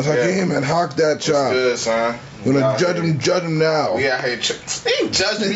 That's Hakeem yeah. and Hawk that job. good, son. You know, Y'all judge him, judge him now. We out here, ain't judging